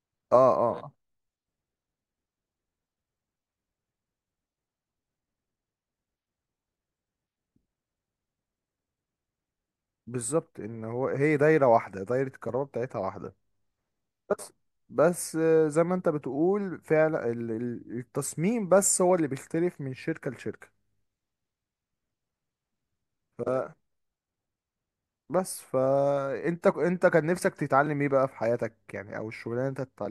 اه اه آه. بالظبط ان هو هي دايرة واحدة دايرة الكهرباء بتاعتها واحدة بس بس آه، زي ما انت بتقول فعلا ال- ال- التصميم بس هو اللي بيختلف من شركة لشركة فبس فانت انت انت كان نفسك تتعلم ايه بقى في حياتك يعني او الشغلانة انت